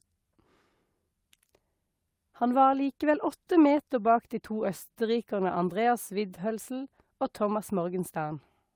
Han var likevel åtte meter bak de to østerrikerne Andreas Widhölzl og Thomas Morgenstern.